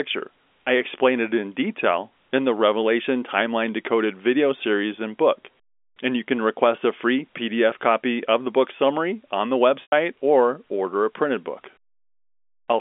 picture I explain it in detail in the Revelation Timeline Decoded video series and book. And you can request a free PDF copy of the book summary on the website or order a printed book. I'll